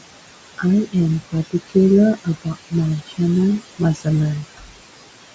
I am particular about my Chana Masala